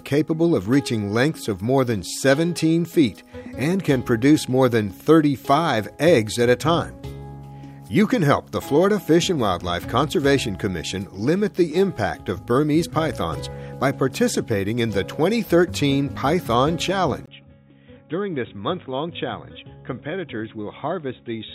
capable of reaching lengths of more than 17 feet and can produce more than 35 eggs at a time. You can help the Florida Fish and Wildlife Conservation Commission limit the impact of Burmese pythons by participating in the 2013 Python Challenge. During this month long challenge, competitors will harvest these